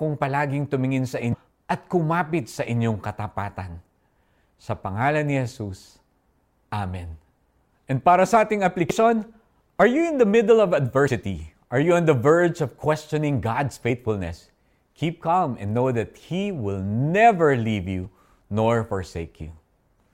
akong palaging tumingin sa at kumapit sa inyong katapatan. Sa pangalan ni Jesus, Amen. And para sa ating application, are you in the middle of adversity? Are you on the verge of questioning God's faithfulness? Keep calm and know that He will never leave you nor forsake you.